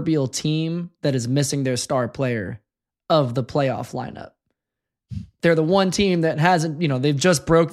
team that is missing their star player of the playoff lineup. They're the one team that hasn't, you know, they've just broke